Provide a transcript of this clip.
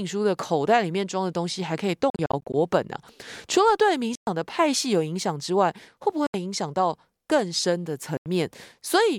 书的口袋里面装的东西还可以动摇国本啊！除了对民进党的派系有影响之外，会不会影响到更深的层面？所以